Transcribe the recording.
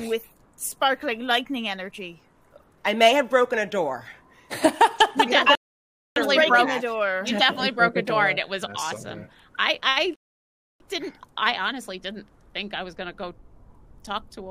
with sparkling lightning energy. I may have broken a door. you definitely broke a door. You definitely broke a door, and it was That's awesome. I, I didn't. I honestly didn't think I was gonna go talk to